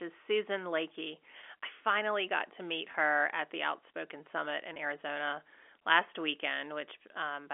is Susan Lacke. I finally got to meet her at the Outspoken Summit in Arizona last weekend, which um, by